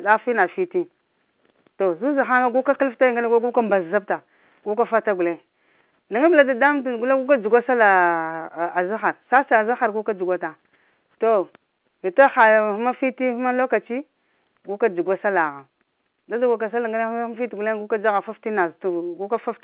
ɗaf ina fiti. To zuza haŋ ga gu ka kələf taya ŋgane guka mbazapta guka fata guleŋ laŋgabla dadamuŋ guleŋ guka dzugwa sallah ah ah ah azahar sassa azahar guka dzugwa ta. To vita ha həma fiti həma lokaci guka dzugwa sallah gha dza-dzuga ka sallah ŋgane hə həma fit guleŋ guka dzagha faf t’ ina zə t'uvu guka t’